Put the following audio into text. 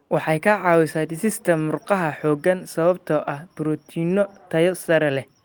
Waxay ka caawisaa dhisidda murqaha xooggan sababtoo ah borotiinno tayo sare leh.